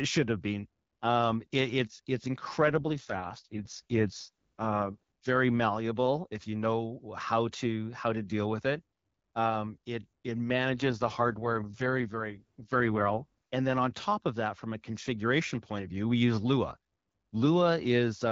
it should have been. Um, it, it's it's incredibly fast. It's it's uh, very malleable if you know how to how to deal with it. Um, it it manages the hardware very, very, very well. And then on top of that, from a configuration point of view, we use Lua. Lua is